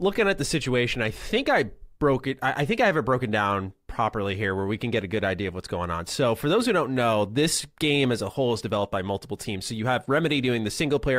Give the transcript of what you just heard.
looking at the situation i think i Broke I, I think I have it broken down properly here where we can get a good idea of what's going on. So, for those who don't know, this game as a whole is developed by multiple teams. So, you have Remedy doing the single player